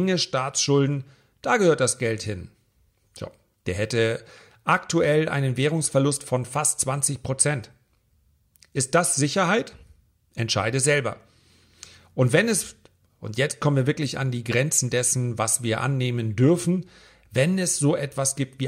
Staatsschulden, da gehört das Geld hin. Tja, der hätte aktuell einen Währungsverlust von fast 20 Prozent. Ist das Sicherheit? Entscheide selber. Und wenn es, und jetzt kommen wir wirklich an die Grenzen dessen, was wir annehmen dürfen, wenn es so etwas gibt wie